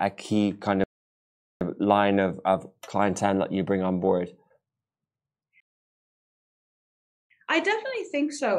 a key kind of line of of clientele that you bring on board? I definitely think so,